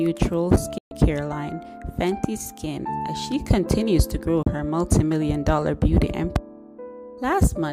neutral skincare line, Fenty Skin, as she continues to grow her multi million dollar beauty empire. Last month,